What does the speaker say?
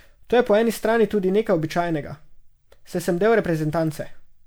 To je po eni strani tudi nekaj običajnega, saj sem del reprezentance.